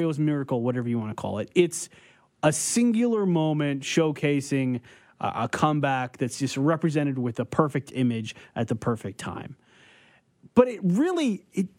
miracle, whatever you want to call it. It's a singular moment showcasing uh, a comeback that's just represented with a perfect image at the perfect time. But it really it